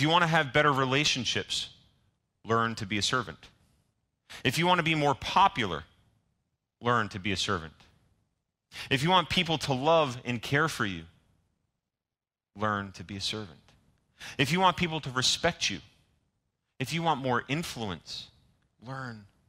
you want to have better relationships, learn to be a servant. If you want to be more popular, learn to be a servant. If you want people to love and care for you, learn to be a servant. If you want people to respect you, if you want more influence, learn